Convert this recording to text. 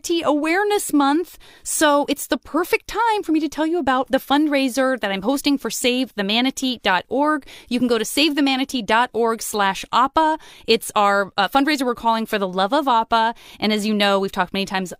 Awareness Month. So it's the perfect time for me to tell you about the fundraiser that I'm hosting for SaveTheManatee.org. You can go to SaveTheManatee.org slash Appa. It's our uh, fundraiser we're calling for the love of Appa. And as you know, we've talked many times